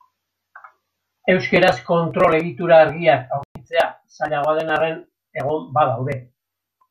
Euskaraz kontrol egitura argiak aurkitzea zailago den arren, egon badaude.